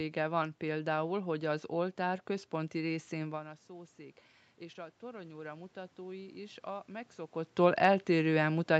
van, például, hogy az oltár központi részén van a szószék, és a toronyóra mutatói is a megszokottól eltérően